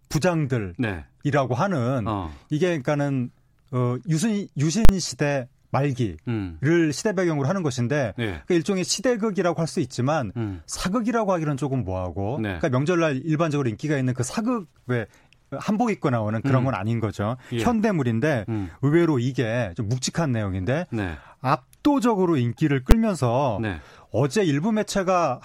부장들이라고 네. 하는 어. 이게 그러니까는 어, 유신, 유신 시대 말기를 음. 시대 배경으로 하는 것인데 네. 그러니까 일종의 시대극이라고 할 수 있지만 음. 사극이라고 하기는 조금 뭐하고 네. 그러니까 명절날 일반적으로 인기가 있는 그 사극 왜 한복 입고 나오는 그런 음. 건 아닌 거죠. 예. 현대물인데 음. 의외로 이게 좀 묵직한 내용인데 네. 압도적으로 인기를 끌면서 네. 어제 일부 매체가